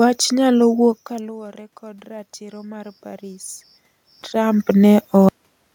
"Wach nyalowuok kaluore kod ratiro mar Paris," Trump ne